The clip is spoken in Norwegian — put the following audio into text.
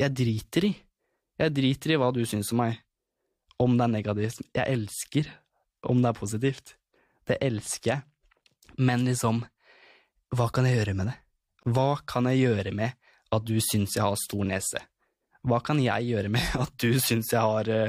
jeg driter i. Jeg driter i hva du syns om meg. Om det er negativt. Jeg elsker om det er positivt. Det elsker jeg. Men liksom, hva kan jeg gjøre med det? Hva kan jeg gjøre med at du syns jeg har stor nese? Hva kan jeg gjøre med at du syns jeg har